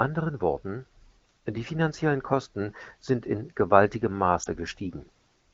anderen Worten, die finanziellen Kosten sind in gewaltigem Maße gestiegen.